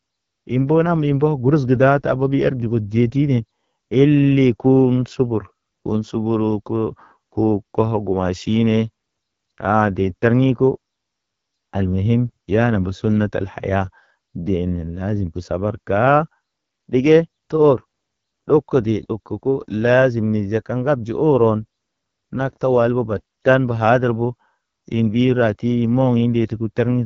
imbo nam imbo gurusu ge data ta be ge er bibo diye tine. Eli ko subur, on suburo ko o kuwa guma ʃine. A de tarɲi ko, alme yim yana mbe sul neta haya, de ne nazim ke sabarkaa. Ɗige tor ɗok kodi ɗok koko lazim ne kaŋgab ji orɔn. Nakta wal bo batan be hadrə bo indi rati mɔŋ inde kuta terŋ